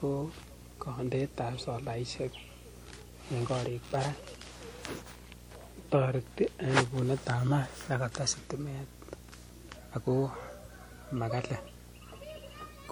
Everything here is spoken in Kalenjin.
ko kondeetab solaishek en korik barak, toreti en ibunetab maat nekoto sitimet ak ko makali,